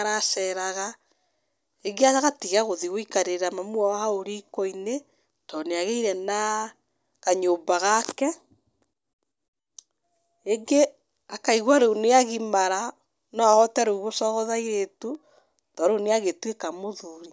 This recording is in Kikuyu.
araceraga, rĩngĩ agatiga gũthiĩ gũikarĩrĩra mami wao hau riko-inĩ, to nĩagĩire na kanyũmba gake, rĩngĩ akaigwa rĩu nĩ agimara, no ahote rĩu gũcogotha airĩtu, to rĩu nĩ agĩtuĩka mũthuri,